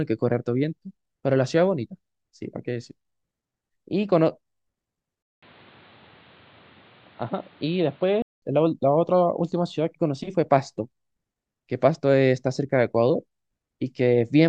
hay que correr harto viento, pero la ciudad es bonita, sí, hay que decir. Y, cono- Ajá. y después la, ul- la otra última ciudad que conocí fue Pasto. que Pasto eh, está cerca de Ecuador y que es bien